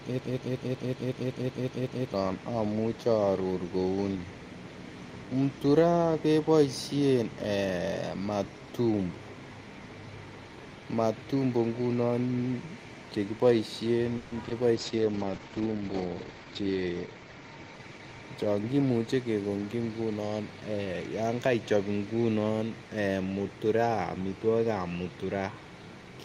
amuche Arora kouni mutura kebaishen matumbo matumbo ngunon chekibaishen kibaishen matumbo Che changimuche kengongi ngunon yangatichop ingunon mutura ak amitwagik ab mutura